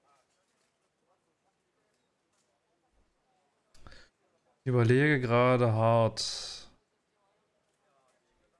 überlege gerade hart.